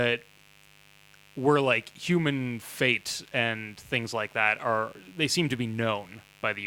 where like human fate and things like that are they seem to be known by the